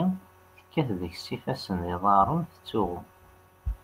tekkat deg-s s ifassen d iḍarren, tettsuɣu.